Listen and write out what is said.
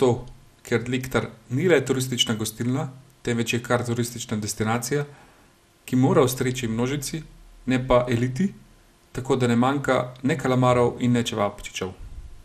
ker Lectar ni le turistična gostilna, temveč je kar turistična destinacija, ki mora ustreči množici, ne pa eliti, tako da ne manjka ne kalamarov in ne čevapčičev.